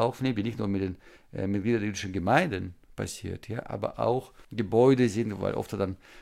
aufnimmt, die nicht nur mit den äh, Mitgliedern der jüdischen Gemeinden passiert, ja, aber auch Gebäude sind, weil oft dann